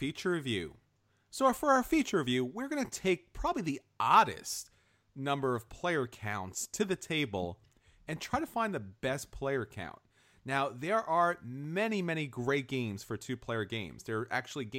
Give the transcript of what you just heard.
feature review. So for our feature review, we're going to take probably the oddest number of player counts to the table and try to find the best player count. Now, there are many, many great games for two player games. There are actually